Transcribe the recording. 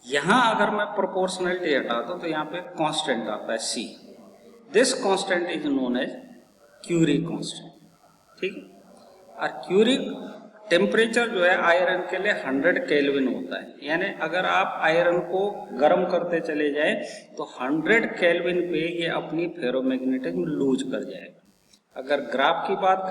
यहां अगर मैं प्रोपोर्शनलिटी हटाता दू तो यहां पे कांस्टेंट आता है C this constant is known as Curie constant ठीक और क्यूरी टेम्परेचर जो है आयरन के लिए 100 केल्विन होता है यानी अगर आप आयरन को गर्म करते चले जाए तो 100 केल्विन पे ये अपनी फेरोमैग्नेटिक लूज कर जाएगा अगर ग्राफ की बात